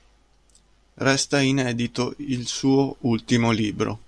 Resta inedito il suo ultimo libro,